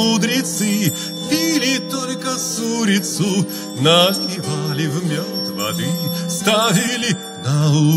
мудрецы пили только сурицу, наливали в мед воды, ставили на